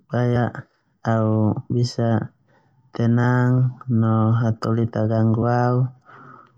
supya au bisa tenang no hataholi ta ganggu ta ganggu au